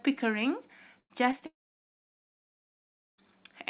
Pickering Justin